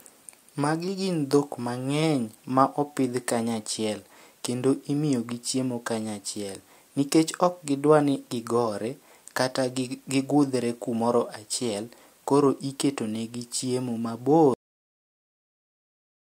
Magi gin dhok mang'eny ma opidh kanyachiel, kendo imiyo gi chiemo kanyachiel. Nikech ok gidwa ni gigore, kata gigudhre kumoro achiel, koro iketo negi chiemo mabor